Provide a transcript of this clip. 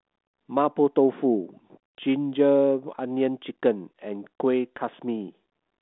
Mapo Tofu ginger onion chicken and kuih kasmi